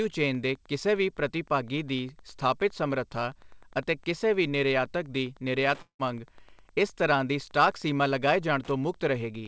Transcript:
chain ਦੇ ਕਿਸੇ ਵੀ ਪ੍ਰਤੀਭਾਗੀ ਦੀ ਸਥਾਪਿਤ ਸਮਰੱਥਾ ਅਤੇ ਕਿਸੇ ਵੀ ਨਿਰਯਾਤਕ ਦੀ ਨਿਰਯਾਤਕ ਮੰਗ ਇਸ ਤਰ੍ਹਾਂ ਦੀ ਸਟਾਕ ਸੀਮਾ ਲਗਾਏ ਜਾਣ ਤੋਂ ਮੁਕਤ ਰਹੇਗੀ,